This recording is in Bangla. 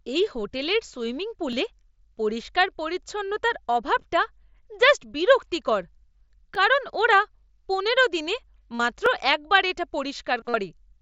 এই হোটেলের সুইমিং পুলে পরিষ্কার পরিচ্ছন্নতার অভাবটা জাস্ট বিরক্তিকর কারণ ওরা পনেরো দিনে মাত্র একবার এটা পরিষ্কার করে